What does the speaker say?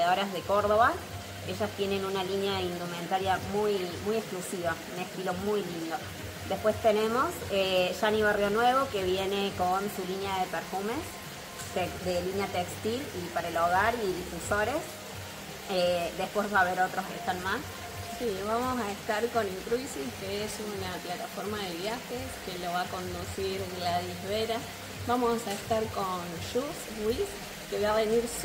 de Córdoba. Ellas tienen una línea de indumentaria muy, muy exclusiva, un estilo muy lindo. Después tenemos eh, Barrio Nuevo, que viene con su línea de perfumes, de, línea textil y para el hogar y difusores. Eh, después va a haber otros que están más. Sí, vamos a estar con Incruisis, que es una plataforma de viajes que lo va a conducir Gladys Vera. Vamos a estar con Jus Wiz, que va a venir su